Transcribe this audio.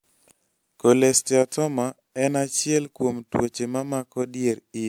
cholesteatoma en achiel kuom tuoche mamako dier